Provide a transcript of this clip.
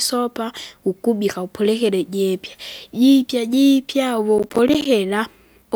wisopa, ukubika upulikile jiipye, jiipya jiipya uvupulikira,